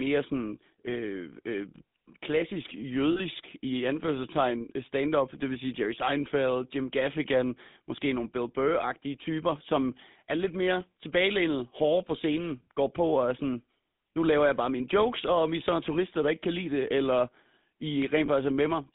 mere sådan øh, øh, klassisk jødisk i anførselstegn stand-up, det vil sige Jerry Seinfeld, Jim Gaffigan, måske nogle Bill Burr-agtige typer, som er lidt mere tilbagelænet, hårde på scenen, går på og er sådan, nu laver jeg bare mine jokes, og om I så er turister, der ikke kan lide det, eller I rent faktisk er med mig,